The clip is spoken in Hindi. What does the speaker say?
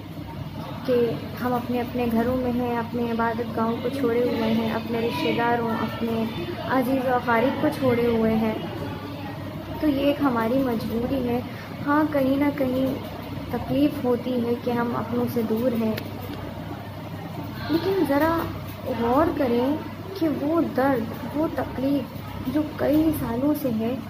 कि हम अपने अपने घरों में हैं अपने इबादत गाहों को छोड़े हुए हैं अपने रिश्तेदारों अपने अजीज़ व को छोड़े हुए हैं तो ये एक हमारी मजबूरी है हाँ कहीं ना कहीं तकलीफ़ होती है कि हम अपनों से दूर हैं लेकिन ज़रा गौर करें कि वो दर्द वो तकलीफ़ जो कई सालों से है